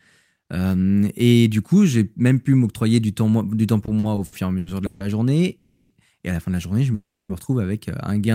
Euh, et du coup, j'ai même pu m'octroyer du temps, du temps pour moi au fur et à mesure de la journée. Et à la fin de la journée, je me retrouve avec euh, un gain